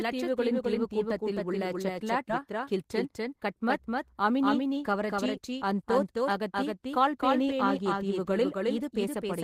லட்சத்தீவுகளின் தீவுக்கூட்டத்தில் உள்ள செட்லட், கில்டன், கட்மத், அமினி, கவரட்டி , அந்தோத், அகத்தி, கால்பேணி ஆகிய தீவுகளில் இது பேசப்படுகிறது.